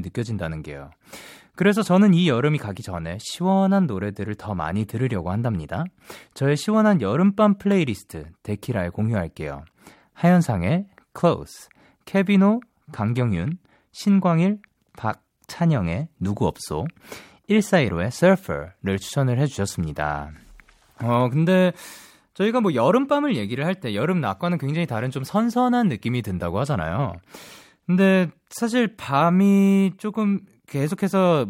느껴진다는 게요. 그래서 저는 이 여름이 가기 전에 시원한 노래들을 더 많이 들으려고 한답니다. 저의 시원한 여름밤 플레이리스트 데키라에 공유할게요. 하현상의 Close, 케비노, 강경윤, 신광일, 박찬영의 누구 없소, 1415의 Surfer를 추천을 해주셨습니다. 어, 근데 저희가 뭐 여름밤을 얘기를 할 때 여름 낮과는 굉장히 다른 좀 선선한 느낌이 든다고 하잖아요. 근데 사실 밤이 조금 계속해서